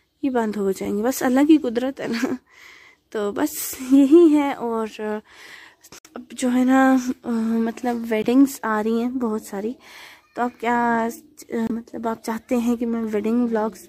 ये बंद हो जाएंगे बस अलग ही कुदरत है ना तो बस यही है और अब जो है ना आ, मतलब वेडिंग्स आ रही हैं बहुत सारी तो आप क्या आ, मतलब आप चाहते हैं कि मैं वेडिंग व्लॉग्स